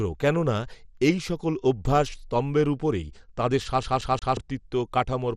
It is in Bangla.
কেননা, এই সকল অভ্যাস, স্তম্ভের উপরেই, তাঁহাদের শাসন কর্তৃত্ব, কাঠামোর